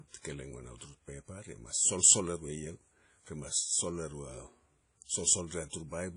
te keleng wa nou taru pepa ri mas solsol e ru eiau re mas sol e ru a solsol rea turu